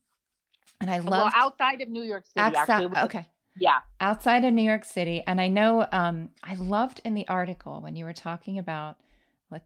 and I love well, outside of New York City. Outside, actually, okay. Yeah, outside of New York City, and I know um, I loved in the article when you were talking about. Let's